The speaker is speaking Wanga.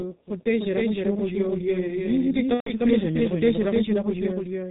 khutesherakho vyakhuria orie, nishiri kama sifuria sonyala khutesherakho vyakhuria